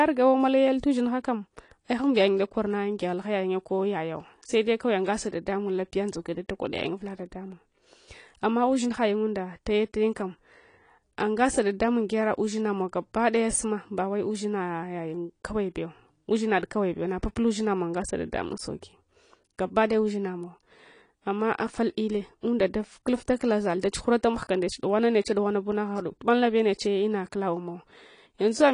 yanuga wawumal yayaltushinghakam ai’ ghumbyayung ɗakurna ungyaghalha yayunye ko yayawa sede kawai ungasa ɗaɗamung lapya ndzuke datakod yayung uvula dadamung amma ushinghayungunda tayauayung kana ungase ɗaɗmung gyara ushinamow gaɗa ɗaya suma bawe ushinayayun kawai baew ushinad kawai bew napapula ushinamow ungasa ɗaɗamung sauksi gabadaya ushina mow amma afal ille unda daf kuluftakula zau da chuguurata manga ndech dughuwana neche dughuwana buna ghaghuduk tubalnabe neche lnakula umawo yanzu a